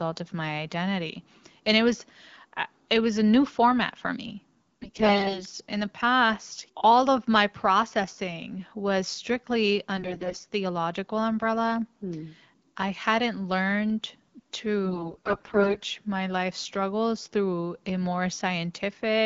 result of my identity. And it was it was a new format for me because in the past all of my processing was strictly under this theological umbrella. Mm. I hadn't learned to approach my life struggles through a more scientific,